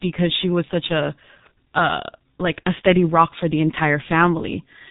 because she was such a, like a steady rock for the entire family